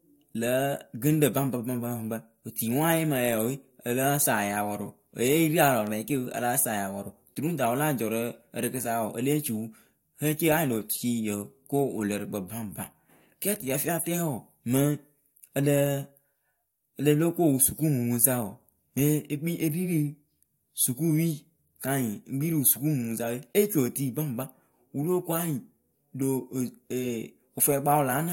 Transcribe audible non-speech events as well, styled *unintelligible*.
lǝ̌ gɨŋrǝ baŋba baŋba, baŋba. betiŋʊaaye mɨ ǝyǝǝ we ǝ lǝ́a saayɨ apɔrʊ, eye yɨ rii arɔɔrɔɔɛ ke we, a láa saa yɨ apɔrʊ, tu ru ŋ tu wɨ ya wɨ láa jɔ rɨ ǝrɨkɨsa wɔɔ e lée ciu. *unintelligible* lö tucii yoo ko wɨlɨɨrɨkpǝ baŋba. Kɨ yǝ tɨ yǝ fɨ ya tɛɛ wɔɔ, mɨŋ ǝ lǝǝ, ǝ lǝ lóo ko ŋ wɨ sukuumumuŋwɨsa wɔɔ, mɨ ekpii erii rɨ, sukuupii kɨ anyɩŋ ŋ kpii rɨ ŋ wʊ sukuumumuŋsa we, ée ci otuii baŋba. Lö o *hesitation* wɨfwɛɛkpǝ wɨ láa